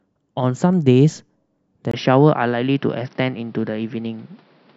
on some days the shower are likely to extend into the evening